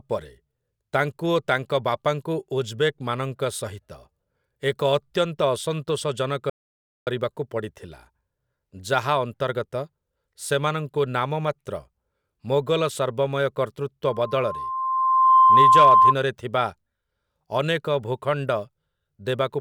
ପରେ ତାଙ୍କୁ ଓ ତାଙ୍କ ବାପାଙ୍କୁ ଉଜବେକ୍‌ମାନଙ୍କ ସହିତ ଏକ ଅତ୍ୟନ୍ତ ଅସନ୍ତୋଷଜନକ କରିବାକୁ ପଡ଼ିଥିଲା, ଯାହା ଅନ୍ତର୍ଗତ ସେମାନଙ୍କୁ ନାମମାତ୍ର ମୋଗଲ ସର୍ବମୟ କର୍ତ୍ତୃତ୍ୱ ବଦଳରେ ନିଜ ଅଧୀନରେ ଥିବା ଅନେକ ଭୂଖଣ୍ଡ ଦେବାକୁ